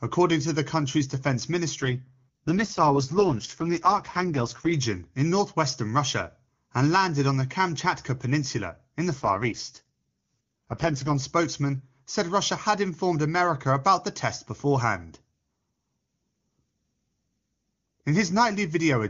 According to the country's defense ministry, the missile was launched from the Arkhangelsk region in northwestern Russia and landed on the Kamchatka Peninsula in the Far East. A Pentagon spokesman said Russia had informed America about the test beforehand. In his nightly video